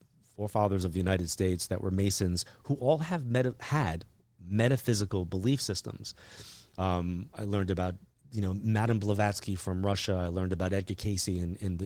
forefathers of the United States that were Masons who all have meta- had metaphysical belief systems. Um, I learned about you know, Madame Blavatsky from Russia. I learned about Edgar Cayce in in,